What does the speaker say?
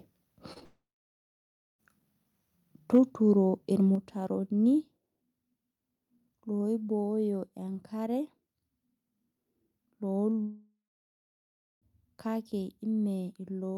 Tuturo ilmutaroni loibooyo enkare, lolua kake mee